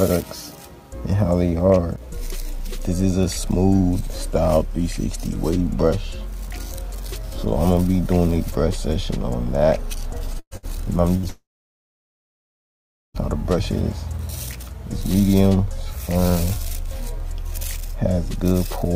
products and how they are. This is a smooth style 360 wave brush. So I'm gonna be doing a brush session on that. And I'm just how the brush is. It's medium, it's firm, has a good pull